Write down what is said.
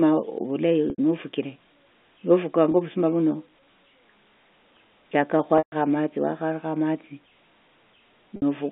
ovulayi nofuchire nofukanga ovusuma vuno chaka okhwalikha amtsi wakhalikha amatsi nofuka